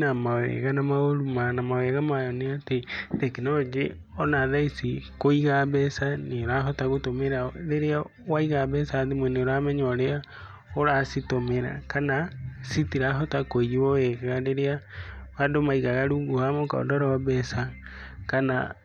mawega na maũru mayo, na mawega mayo nĩ atĩ, tekinoronjĩ ona thaa ici kũiga mbeca nĩ ũrahota gũtũmĩra, rĩrĩa waiga mbeca thimũ-inĩ nĩ ũramenya ũrĩa ũracitũmĩra, kana citirahota kuiywo wega. Rĩrĩa andũ maigaga rungu rwa mũkondoro mbeca, kana